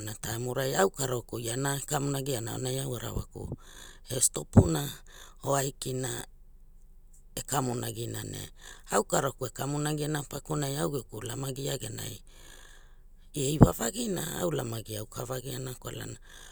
oana taimu rai au karoku iana e kamonagiana aunai au arawaku e stopuna o aikina e kamonagi na ne au karoku e kamonagiana pakunai au geku ulamagi ia genai e iwavagina a ulamagi auka vagiana kwalana